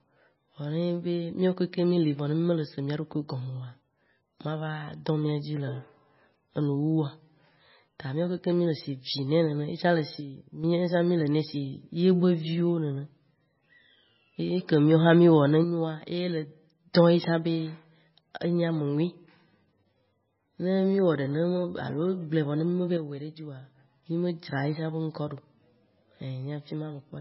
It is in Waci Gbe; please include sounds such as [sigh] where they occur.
Vɔ ne nye be mìa kekem mì li voa mì me dzo le se mìa ɖokui gɔme oa, mava dɔ̃ mìa dzi le enuwuwua o. Ta mìa kekem mì le sie evi nɛ nene, ye tsã le si [hesitation] mìɔ tsã mì le nɛ si yebe viwo nene. Ye eke mìɔ tsã mìwɔ ne nyɔa, eye le tɔ ye tsã be, enyi ame nyui. Ne mí wɔ ɖe ne me, alo egblɔe vɔ ye mì me va yi wɔ ɖe edzi o oa, mì me dzra ye tsã be ŋkɔ ɖo. Ein nyea fima me kpɔ